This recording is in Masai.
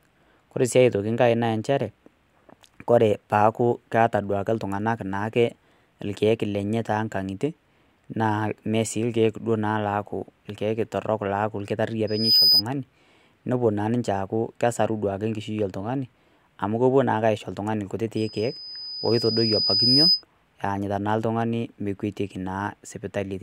Kore sii aitoki enkai naa nchere, kore peaku naake eata iltung'anak naake ilkeek lenyetoo nkang'itie, naa sii ilkeek naa sii duo meaku ilkeek torok, laaku olkitari openy loisho oltung'anni, nepuo naake ninche aaku kesaru enkishui oltung'ani, amu kepuoi naake aisho oltung'ani ilkutitik keek, oitadoiyo ebnaiki emion, eanyitai naa oltung'ani mekwetieki sipitali